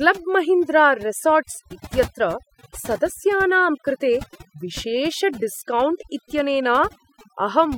club Mahindra resorts इत्यत्र सदस्यानां कृते विशेषडिस्कौण्ट्स् इत्यनेन अहम्